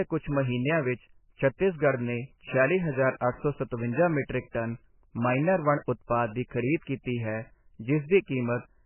ਕੁਝ ਮਹੀਨਿਆਂ ਵਿੱਚ, ਛੱਤੀਸਗੜ੍ਹ ਨੇ ਛਿਆਲੀ ਹਜਾਰ ਅੱਠ ਸੌ ਸਤਵੰਜਾ ਮੀਟ੍ਰਿਕ ਟਨ ਮਾਈਨਰ ਵਣ ਉਤਪਾਦ ਦੀ ਖਰੀਦ ਕੀਤੀ ਹੈ ਜਿਸਦੀ ਕੀਮਤ